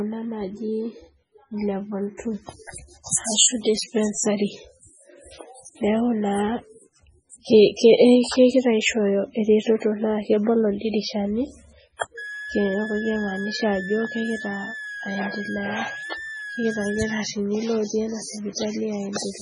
ena naji level two ashu dispensary neaku na kegira aishooyo eretoto na kimaanisha ajo kegira aendelea kegira loti enasipitali aas